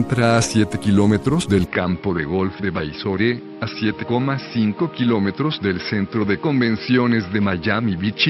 encuentra a 7 kilómetros del campo de golf de Baisore, a 7,5 kilómetros del centro de convenciones de Miami Beach